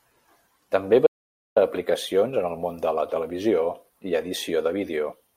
També va aplicacions en el món de la televisió i edició de vídeo.